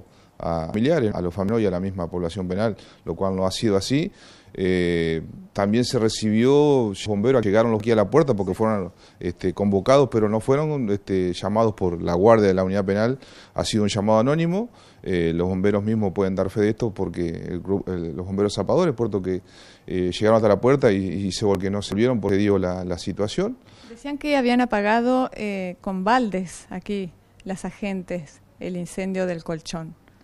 a, los familiares ¿no? y a la misma población penal, lo cual no ha sido así. Eh, también se recibió, llegaron los bomberos aquí a la puerta porque fueron este, convocados, pero no fueron este, llamados por la guardia de la unidad penal, ha sido un llamado anónimo, eh, los bomberos mismos pueden dar fe de esto porque los bomberos zapadores, puerto que eh, llegaron hasta la puerta y, se volvieron porque no se dio la, la situación. Decían que habían apagado con baldes aquí las agentes el incendio del colchón.